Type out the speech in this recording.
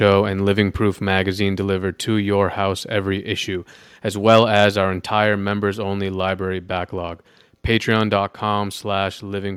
show, and Living Proof magazine delivered to your house every issue, as well as our entire members only library backlog. Patreon.com slash